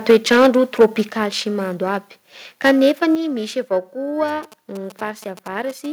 toetr'andro trôpikaly sy mando aby. Kanefany misy avao koa ny faritsy avaratsy